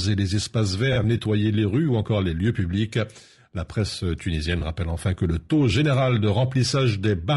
les espaces verts, nettoyer les rues ou encore les lieux publics. La presse tunisienne rappelle enfin que le taux général de remplissage des